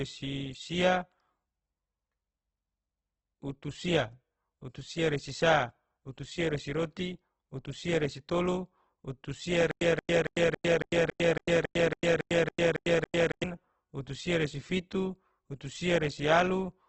resifiti, utulu resialu, utulu serisia, utusia, utusia resisa, utusi resiroti, utusi resitolu, uturia utusia rasifiti, utusia rasialu,